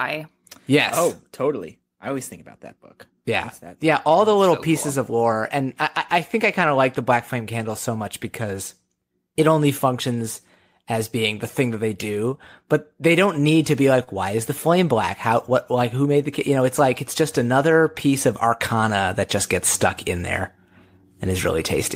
eye. Yes. Oh, totally. I always think about that book. Yeah, yeah, all the little so pieces cool. of lore, and I, I think I kind of like the Black Flame Candle so much because it only functions as being the thing that they do, but they don't need to be like, why is the flame black? How, what, like, who made the, you know, it's like, it's just another piece of arcana that just gets stuck in there and is really tasty.